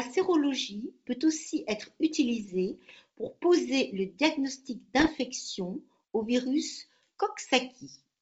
sérologie peut aussi être utilisée pour poser le diagnostic d’infection au virus Coxsackie.